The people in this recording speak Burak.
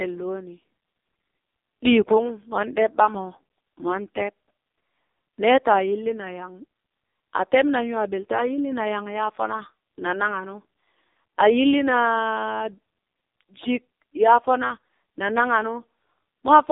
yelooni, ɗii kung mon ɗeb ɓamo, mon teb, nee taa yillina yang a tebnan nywaa bel taa yillina yang ya fona na nangha nu, a yillinaaa jik ya fona na nangha nu, mwaa